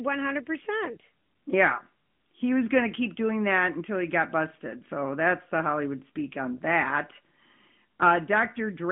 100%. Yeah he was going to keep doing that until he got busted. So that's the Hollywood speak on that. Uh, Dr.